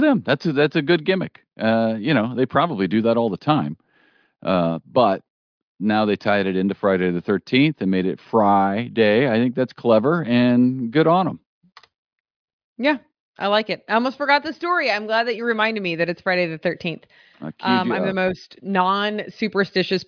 them. That's a, that's a good gimmick. Uh, you know, they probably do that all the time. Uh, but now they tied it into Friday the 13th and made it Friday. I think that's clever and good on them. Yeah, I like it. I almost forgot the story. I'm glad that you reminded me that it's Friday the 13th. Um, I'm the most non superstitious